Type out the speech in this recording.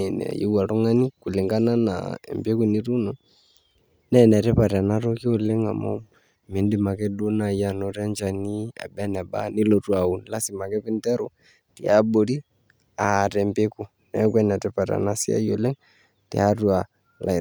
enayieu oltung'ani kulingana enaa enituuno naa enetipat ena toki oleng' amu miidim ake duo naaji anoto enchani eba eneba nilotu aun lasima ake pee interu tiabori aa tempeku neeku enetipat ena siai oleng' tiatua